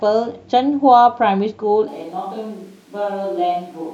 Zhenghua Primary School and Northumberland Road